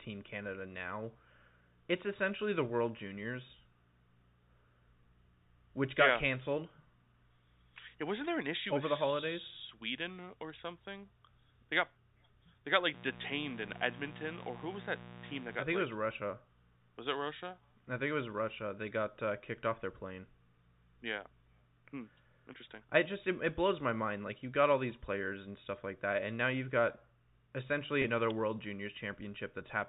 Team Canada now it's essentially the World Juniors which got yeah. canceled. It wasn't there an issue over the holidays? Sweden or something? They got they got like detained in Edmonton or who was that team that got? I think like, it was Russia. Was it Russia? I think it was Russia. They got uh, kicked off their plane. Yeah. Hmm. Interesting. I just it, it blows my mind. Like you got all these players and stuff like that, and now you've got essentially another World Juniors Championship that's happening